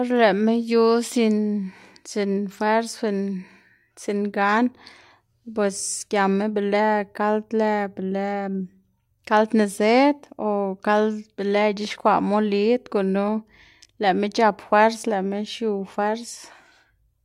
lëꞌma yu sin sin fwers sin sin gan pues giama be lë kald lë be lë kald nizëd o kald be lë ic̲h̲ixkwaꞌ molid gunu lëꞌma c̲h̲ap fwers lëꞌma xiu fwers.